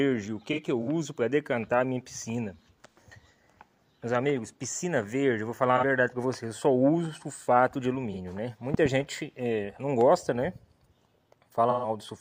verde, o que, que eu uso para decantar minha piscina? Meus amigos, piscina verde, eu vou falar a verdade para vocês, eu só uso sulfato de alumínio, né? Muita gente é, não gosta, né? Fala mal do sulfato